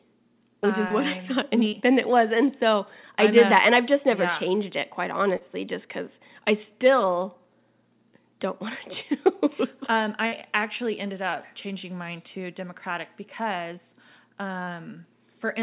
which is what I thought and me. then it was. And so I I'm did a, that. And I've just never yeah. changed it, quite honestly, just because I still don't want to choose. Um, I actually ended up changing mine to Democratic because, um, for